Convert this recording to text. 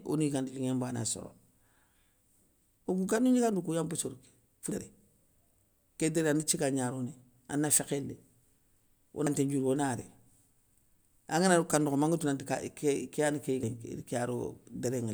ona yigande linŋé mbana sorono. Okou gani gnigandou kou ya mpossoda ké, fouto déré, ké déré ane thiga gna ronéy, ana fékhé léy, ona kawanté ndiouri ona réy, angana ro kana nokho mangari tou nanti kay ké kéyani ké yigandéy lénki, ir kéya ro dérénŋa